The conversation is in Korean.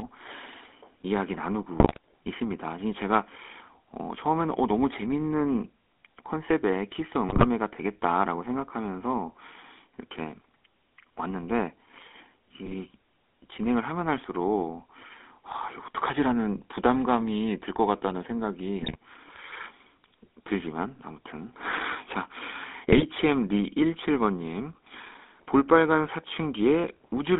이야기 나누고 있습니다. 제가 어, 처음에는 어, 너무 재밌는 컨셉의 키스터 음감회가 되겠다라고 생각하면서 이렇게 왔는데 이 진행을 하면 할수록 아, 이거 어떡하지라는 부담감이 들 것 같다는 생각이 들지만 아무튼 자 HM 리 17번님 볼빨간 사춘기에 우주를